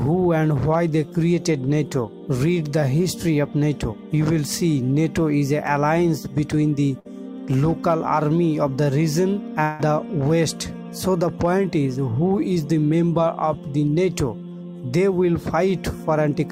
Who and why they created NATO. Read the history of NATO. You will see NATO is an alliance between the local army of the region the West. So the point is who is the member of the NATO? They will fight for Antichrist